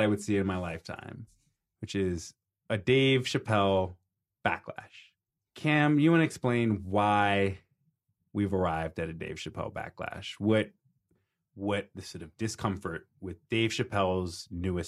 I would see in my lifetime, which is a Dave Chappelle backlash. Cam, you want to explain why we've arrived at a Dave Chappelle backlash? What what the sort of discomfort with Dave Chappelle's newest